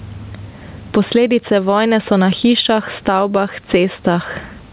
Posledice vojne so na hišah, stavbah, cestah.